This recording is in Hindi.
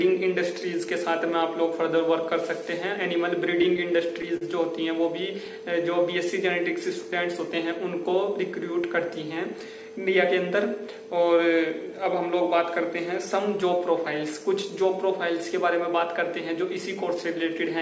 ब्रीडिंग इंडस्ट्रीज के साथ में आप लोग फर्दर वर्क कर सकते हैं एनिमल ब्रीडिंग इंडस्ट्रीज जो होती हैं वो भी जो बीएससी जेनेटिक्स स्टूडेंट्स होते हैं उनको रिक्रूट करती हैं इंडिया के अंदर और अब हम लोग बात करते हैं सम जॉब प्रोफाइल्स कुछ जॉब प्रोफाइल्स के बारे में बात करते हैं जो इसी कोर्स से रिलेटेड हैं